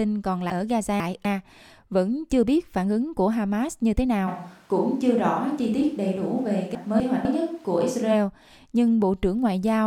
tin còn lại ở Gaza. Vẫn chưa biết phản ứng của Hamas như thế nào, cũng chưa rõ chi tiết đầy đủ về kế hoạch mới nhất của Israel. Nhưng Bộ trưởng Ngoại giao